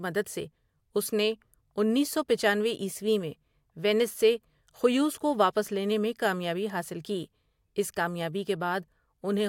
مدد سےاس نے انیس سو پچانوےعیسوی میں وینس سے خیوس کو واپس لینے میں کامیابی حاصل کی اس کامیابی کے بعد انہیں